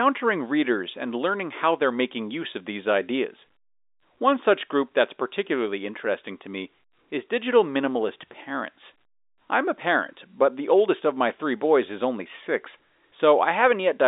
encountering readers and learning how they're making use of these ideas. One such group that's particularly interesting to me is digital minimalist parents. I'm a parent, but the oldest of my three boys is only six, so I haven't yet